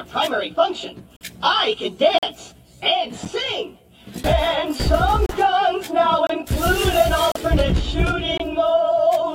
primary function. I can dance and sing. And some guns now include an alternate shooting mode.